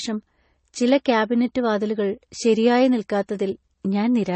ശേഷം ചില കാബിനറ്റ് വാതിലുകൾ ശരിയായി നിൽക്കാത്തത്തിൽ ഞാൻ